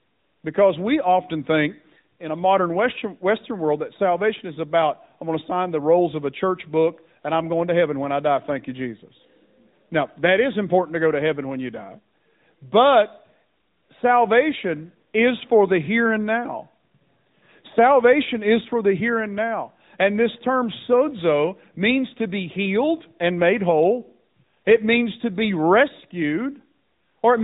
Because we often think in a modern Western, Western world that salvation is about, I'm going to sign the rolls of a church book and I'm going to heaven when I die. Thank you, Jesus. Now, that is important to go to heaven when you die. But salvation is for the here and now. Salvation is for the here and now. And this term sozo means to be healed and made whole. It means to be rescued, or it